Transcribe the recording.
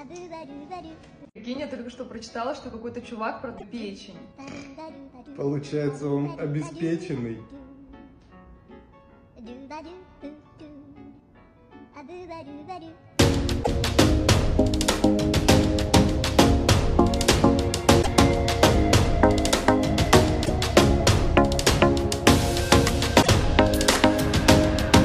Гиня только что прочитала, что какой-то чувак продал печень. Получается, он обеспеченный.